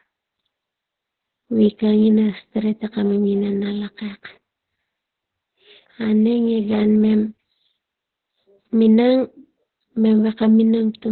wik ang ina streti mem ina nalakek. Anenge gan, mem minang mem veko minang